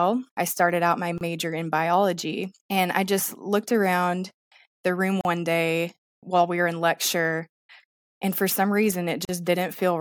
well. I started out my major in biology and I just looked around the room one day while we were in lecture and for some reason, it just didn't feel